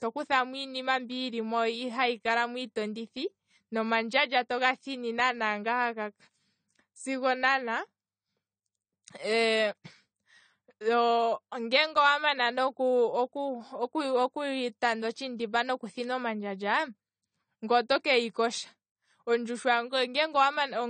tokutha mo iinima mbi hayi kalamo iitondithi, nomandjandja toga thini sigo naana, ngeenge owamana nee okutanda otshindimba nokuthina omandjandja, ngweye otokeyi kosha, ondjushwa